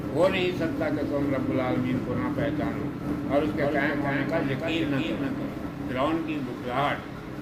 ہو نہیں سکتا کہ تم رب العالمین کو نہ پہچانو اور اس کے قائم ہونے کا یقین نہ کرو رون کی بکراہٹ